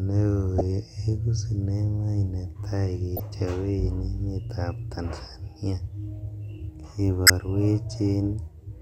neoo, eguu sinemait netaai kechoobe eng' emet ap tanzania, keeburuch eng'